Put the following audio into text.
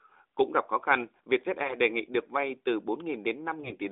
Cũng gặp khó khăn, Vietjet air đề nghị được vay từ 4.000 đến 5.000 tỷ